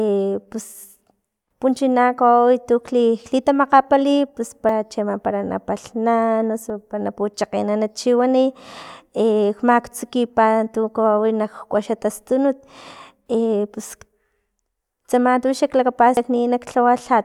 pus punchuna no tukli klitamakgapali pus para cheama para napalhnan osu para na puchakgenan chiwani maktsukipa tu kawawi nak kua xa tastunut pus tsama tu xaklakapastakni nak lhawa